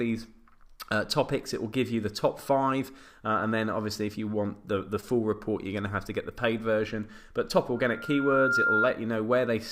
these uh, topics. It will give you the top five, uh, and then obviously, if you want the, the full report, you're going to have to get the paid version. But top organic keywords, it'll let you know where they